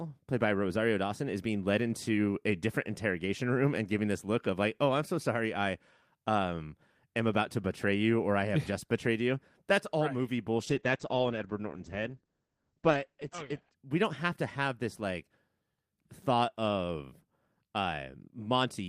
by Rosario Dawson, is being led into a different interrogation room and giving this look of like, "Oh, I'm so sorry, I um, am about to betray you, or I have just betrayed you." That's all right. movie bullshit. That's all in Edward Norton's head. But it's oh, yeah. it, we don't have to have this like thought of uh, Monty